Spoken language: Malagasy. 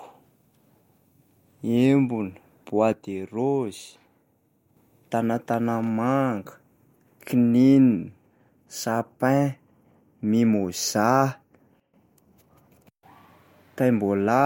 embona, bois de rose, tanatanamanga, kininina, sapin, mimôza, taimboalavo,